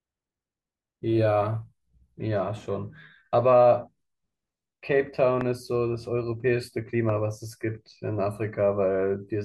Ja, ja, schon. Aber Cape Town ist so das europäischste Klima, was es gibt in Afrika, weil wir